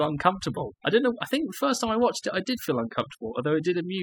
uncomfortable. I don't know. I think the first time I watched it, I did feel uncomfortable, although it did amuse